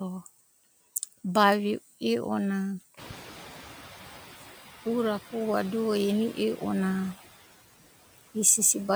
ba ve e ona puga do ga eni e ona isisi